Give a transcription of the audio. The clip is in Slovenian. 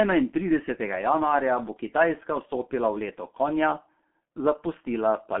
Enaintridesetega januarja bo Kitajska vstopila v leto konja, zapustila pa